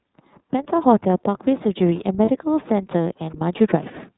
Penta Hotel Parkway Surgery and Medical Centre and Maju Drive